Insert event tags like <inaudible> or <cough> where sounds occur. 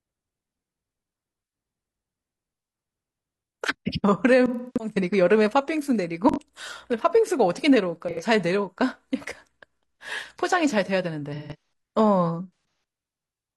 <laughs> 여름에 붕어빵 내리고, 여름에 팥빙수 내리고. <laughs> 근데 팥빙수가 어떻게 내려올까? 이게 잘 내려올까? <laughs> 약간 포장이 잘 돼야 되는데. 어,